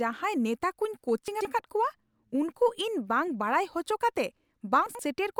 ᱡᱟᱸᱦᱟᱭ ᱱᱮᱛᱟ ᱠᱩᱧ ᱠᱳᱪᱤᱝ ᱟᱠᱟᱫ ᱠᱚᱣᱟ ᱩᱱᱠᱩ ᱤᱧ ᱵᱟᱝ ᱵᱟᱰᱟᱭ ᱦᱚᱪᱚ ᱠᱟᱛᱮ ᱵᱟᱝᱼᱥᱮᱴᱮᱨ ᱠᱚ